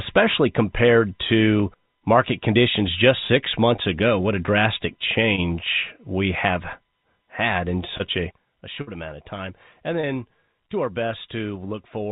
especially compared to market conditions just six months ago. What a drastic change we have had in such a, a short amount of time. And then do our best to look forward and